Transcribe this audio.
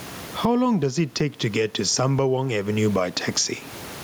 how long does it take to get to Sembawang Avenue by taxi